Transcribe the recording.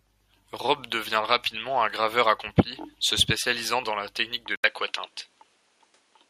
Robbe devient rapidement un graveur accompli se spécialisant dans la technique de l'aquatinte.